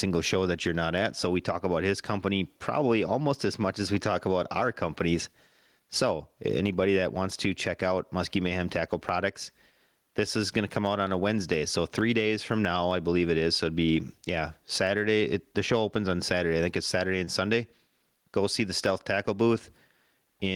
single show that you're not at. So we talk about his company probably almost as much as we talk about our companies. So anybody that wants to check out Muskie Mayhem Tackle products, this is going to come out on a Wednesday, so three days from now, I believe it is. So it'd be yeah, Saturday. It, the show opens on Saturday. I think it's Saturday and Sunday. Go see the Stealth Tackle booth